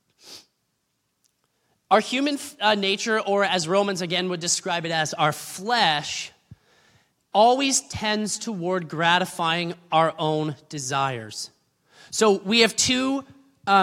Our human uh, nature, or as Romans again would describe it as, our flesh, always tends toward gratifying our own desires. So we have two, um,